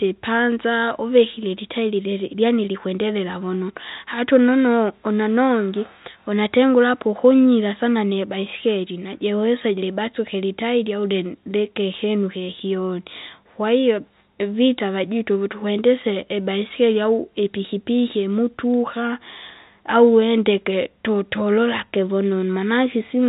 ipanza, uvikire ilitairi lili lyani likwendelela vunonu, ata ununu unanongi, unatengura apa ukunyira sana nibaiskeri najiwesa jilibasukeri ilitairi au lin- liki- ikinu kikyoni. Kwahiyo ivita avajitu utukwendese ibaiskeri au ipikipiki imutuka. Au wendege tutororake vononu manake isinu